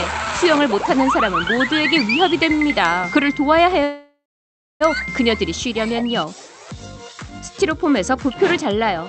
수영을 못하는 사람은 모두에게 위협이 됩니다. 그를 도와야 해요. 그녀들이 쉬려면요. 스티로폼에서 부표를 잘라요.